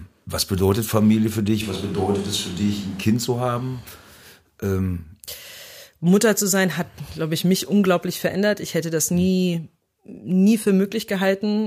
was bedeutet Familie für dich? Was bedeutet es für dich, ein Kind zu haben? Ähm Mutter zu sein hat, glaube ich, mich unglaublich verändert. Ich hätte das nie nie für möglich gehalten.